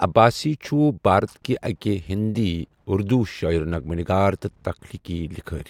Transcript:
عَباسؠ چھُ بارَت كہٕ اَكھ ہِندؠ اُردوٗ شٲعِر، نَغَمہ نَگار، تہٕ تخلیقی لِکھٲرؠ